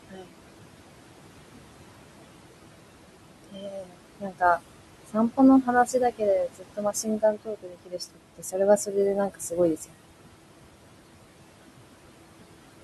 はい。へえ、なんか、散歩の話だけでずっとマシンガントークできる人って、それはそれでなんかすごいですよね。